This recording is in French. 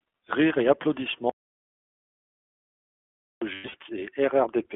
(Rires et applaudissements écologiste et RRDP.